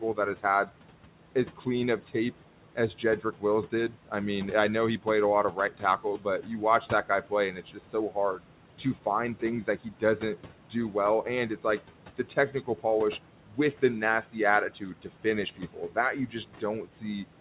that has had as clean of tape as Jedrick Wills did. I mean, I know he played a lot of right tackle, but you watch that guy play and it's just so hard to find things that he doesn't do well and it's like the technical polish with the nasty attitude to finish people. That you just don't see